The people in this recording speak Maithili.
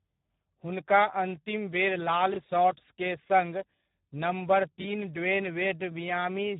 हुनका अन्तिम बेर लाल शॉर्ट्स के सङ्ग नम्बर तीन ड्वेन वेड मियामी